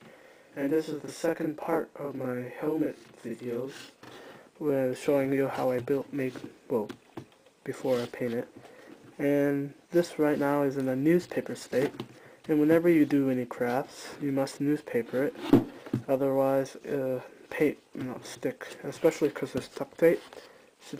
and this is the second part of my helmet videos, where I'm showing you how I built make well before I paint it. And this right now is in a newspaper state, and whenever you do any crafts, you must newspaper it, otherwise uh, Paint and not stick, especially because this duct tape, since